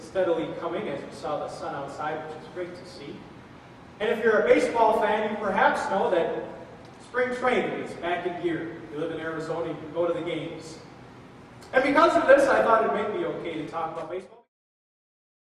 steadily coming as we saw the sun outside, which is great to see. And if you're a baseball fan, you perhaps know that spring training is back in gear. If you live in Arizona, you can go to the games. And because of this, I thought it might be okay to talk about baseball. Because of this, I brought